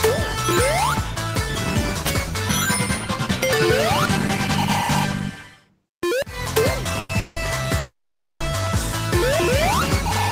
Woo!